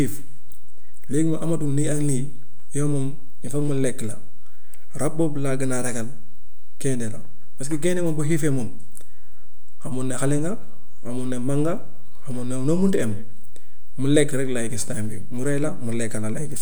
xiif léegi moom amatul nii ak ni yow moom il foog mu lekk la. Rab boobu laa gën a ragal gaynde la parce que gaynde moom bu xiifee moom xamul ne xale nga xamul ne mag nga xamul ne noo mun ti em mu lekk rek lay gis time yooyu mu rey la mu lekk la lay gis.